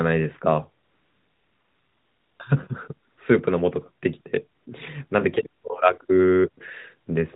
ゃないですか。スープの素買ってきて。なんで結構楽です